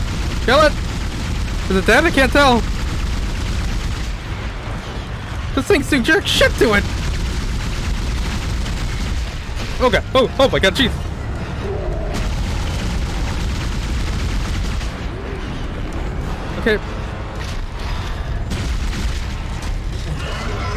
Kill it! Is it dead? I can't tell. This thing's doing jerk. shit to it! Oh god, oh, oh my god, jeez. Okay.